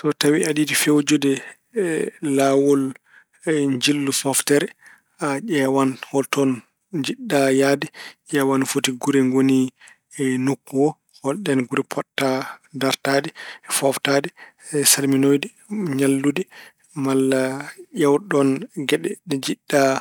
ko tawi aɗa yiɗi feewjude laawol njillu fooftere, a ƴeewan holtoon njiɗɗa yahde, ƴeewa no foti gure ngoni e nokku o, holɗeen gure potata dartaade, fooftaade, e salminoyde, ñallude, malla ƴeewde ɗoon geɗe ɗe njiɗɗa